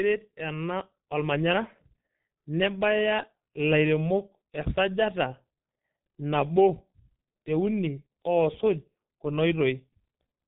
keret ena olmanyara, mebaya ilairemok esajata nabo te uni oosuj kuna oitoi.